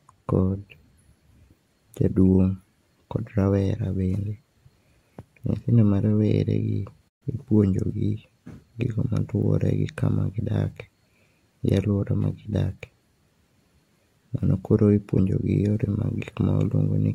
kod jaduong kod rawera bende. Nyithindo ma rowere gi ipuonjogi gik maluore kod kama gidake gi aluora ma gidake, mondo koro ipuonjogi yore mag gik mawaluongo ni